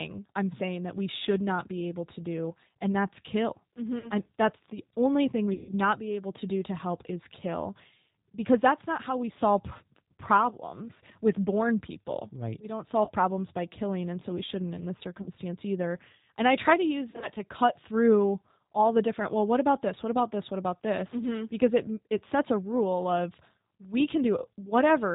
I'm saying that we should not be able to do, and that's kill. Mm-hmm. that's the only thing we not be able to do to help is kill because that's not how we solve problems with born people. Right. We don't solve problems by killing, and so we shouldn't in this circumstance either. And I try to use that to cut through all the different, well, what about this? What about this? What about this? Mm-hmm. Because it it sets a rule of we can do whatever